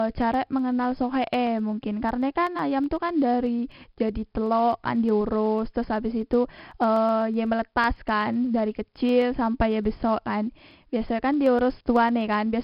carek mengenak sohek mungkin karne kan ayam tu kan dari jadi telok kan di oros terus abes itu e ye menetas kan dari kecil sampe ye besok kan biaso e kan dioros tuan e kan biasoe